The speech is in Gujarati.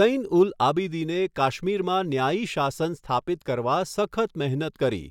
ઝૈન ઉલ આબિદીને કાશ્મીરમાં ન્યાયી શાસન સ્થાપિત કરવા સખત મહેનત કરી.